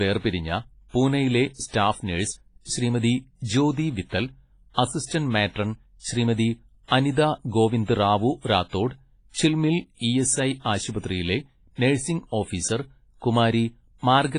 വേർപിരിഞ്ഞ പൂനെയിലെ staff nurse Shrimati Jyoti Vitthal, assistant matron Shrimati Anita Govind Rao Rathod, Jhilmil E S I ആശുപത്രിയിലെ nursing officer Kumari Margaret